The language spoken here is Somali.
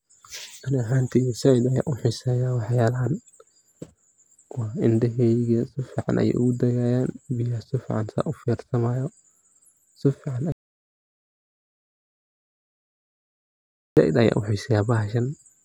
Ani ahanteyda zaid ayan u xiseyaa waxyalahan cindhaheyga si fican ayey igu dagayan, biyaha si fican san u firsanayo, si fican zaid ayan u xiseyaa bahashan.